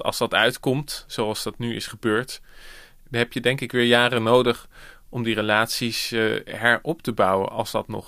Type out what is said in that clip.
als dat uitkomt, zoals dat nu is gebeurd, dan heb je denk ik weer jaren nodig om die relaties eh, herop te bouwen als dat nog